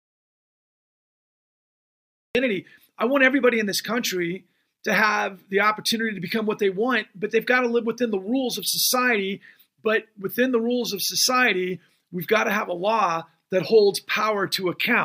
identity. I want everybody in this country to have the opportunity to become what they want, but they've got to live within the rules of society. But within the rules of society, we've got to have a law that holds power to account,